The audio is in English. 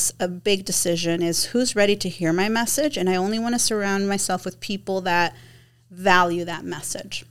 a big decision is who's ready to hear my message and i only want to surround myself with people that value that message